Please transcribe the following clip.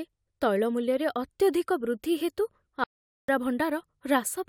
ତୈଳ ମୂଲ୍ୟରେ ଅତ୍ୟଧିକ ବୃଦ୍ଧି ହେତୁ ମୁଦ୍ରା ଭଣ୍ଡାର ହ୍ରାସ